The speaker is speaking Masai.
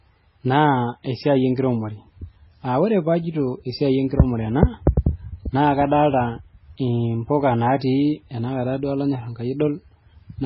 naa esiai enkiremore ore pajoito esiai enkiremore naa kadolita mbuka natii